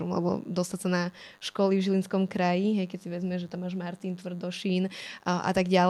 lebo dostať sa na školy v Žilinskom kraji, hej, keď si vezme, že tam máš Martin Tvrdošín a, a tak